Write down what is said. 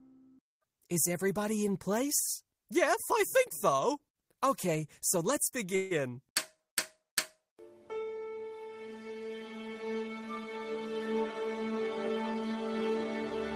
Is everybody in place? Yes, I think so. Okay, so let's begin.